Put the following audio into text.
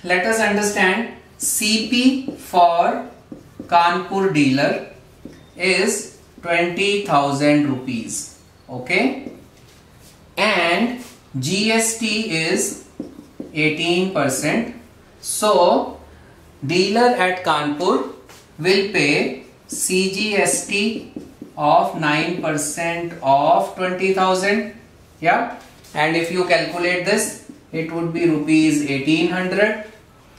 let us understand CP for Kanpur dealer is 20,000 rupees. Okay. And GST is 18%. So, dealer at Kanpur will pay CGST of 9% of 20,000. Yeah. And if you calculate this, it would be rupees 1800.